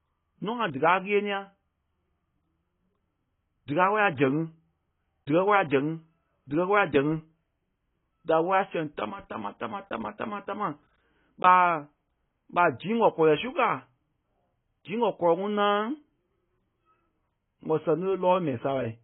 Nûa ŋa díkaa ɣeniɛ díkaa wɛ́lii a zɛŋ ŋi, díkɛ wɛli a zɛŋ ŋi, díkɛ wɛli a zɛŋ ŋi da wɛ́lii a sɛŋ táma, táma, táma, táma, táma, táma, táma, táma. ɓaa, ɓa Zĩi ŋɔ kɔlɔi su kàa Zĩi ŋɔ kɔlɔi ŋuŋ náaŋ ŋɔ sɛŋ lónoi lɔ́lɔlu mɛi saaɓai.